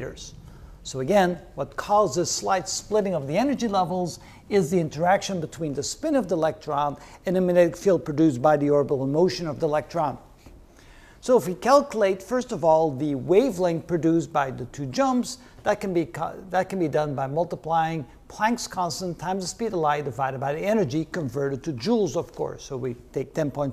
So again, what causes slight splitting of the energy levels is the interaction between the spin of the electron and the magnetic field produced by the orbital motion of the electron. So if we calculate, first of all, the wavelength produced by the two jumps, that can be, that can be done by multiplying Planck's constant times the speed of light divided by the energy, converted to joules, of course. So we take 10.2